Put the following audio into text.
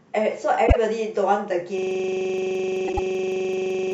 eve~ so everybody don't want the game